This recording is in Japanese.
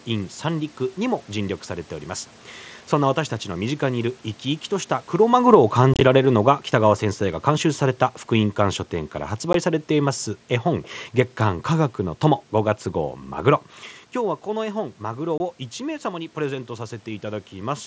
in 三陸にも尽力されておりますそんな私たちの身近にいる生き生きとしたクロマグロを感じられるのが北川先生が監修された福音館書店から発売されています絵本月刊科学の友5月号マグロ今日はこの絵本マグロを1名様にプレゼントさせていただきます、